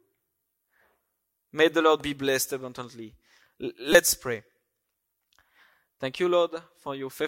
May the Lord be blessed abundantly. L- let's pray. Thank you, Lord, for your